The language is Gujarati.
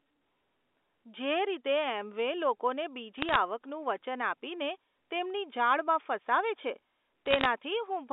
જે રીતે એમવે લોકોને બીજી આવકનું વચન આપીને તેમની જાળમાં ફસાવે છે, તેનાથી હું